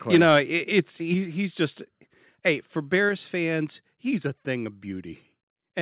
You know, it, it's he's, he's just hey for Bears fans, he's a thing of beauty, an